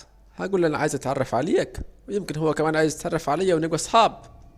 هجوله انا عايز اتعرف عليك ويمكن هو كمان عايز يتعرف عليا ونبجوا صحاب